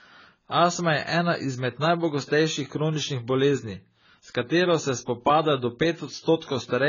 Astma je ena izmed najpogostejših kroničnih bolezni, s katero se spopada do pet odstotkov